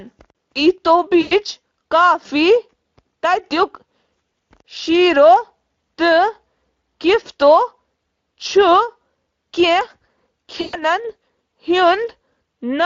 injera کہِ پیٹھٕ پیش چُھ یوان کرنہٕ، اکھ بٕڑ کھٹہٕ فلیٹ بریڈ، یوس تقریباً پنژاہ سینٹی میٹر ,زْ, انچ, قطر چُھ آسان تہٕ خمیر شدہ ٹیف آٹہٕ سٕتۍ